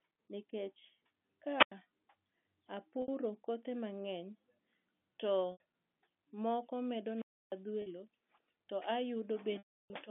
nikech ka apuro kothe mang'eny to moko medo dhadhu lo to ayudo bende yuto